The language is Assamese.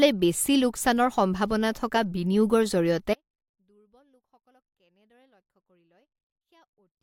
বেচি লোকচানৰ সম্ভাৱনা থকা বিনিয়োগৰ জৰিয়তে অতি